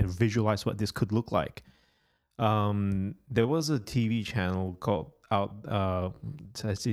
to visualize what this could look like. Um, there was a TV channel called out. Uh, I say